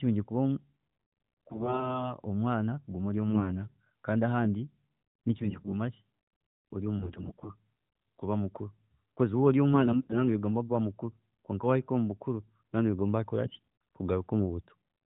kuba ori omwaana okaguma ori omwaana kandi ahandi nikirungi kuba omuntu mukuru kuba kuba waaba ori omwaana nooba noyegomba kuba omuntumukuru kandi waaba ori omuntu mukuru obumwe noyegomba kugaruka omubuto